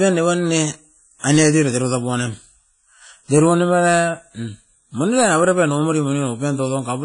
ne wan ne anine atirot eva top wainim. Diroan evara manua avere pan omori mani okain totong